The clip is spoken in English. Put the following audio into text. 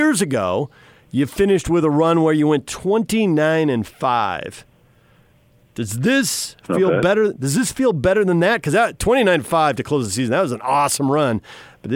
years ago, you finished with a run where you went 29 and 5. Does this Not feel bad. better? Does this feel better than that? Because that 29 5 to close the season, that was an awesome run. But